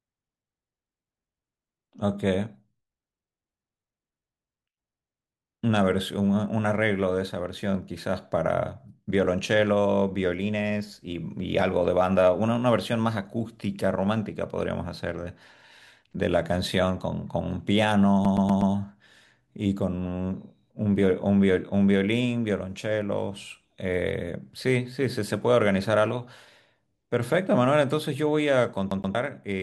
Ok. Una versión, un un arreglo de esa versión, quizás para violonchelo, violines y, y algo de banda, una, una versión más acústica, romántica podríamos hacer de, de la canción con, con un piano y con un, un viol- un viol- un violín, violonchelos. eh, sí, sí, sí, se puede organizar algo. Perfecto, Manuel. Entonces yo voy a controlar,